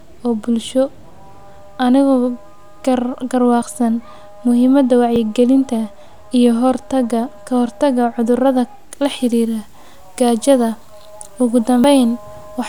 nimo, ogu danbeyn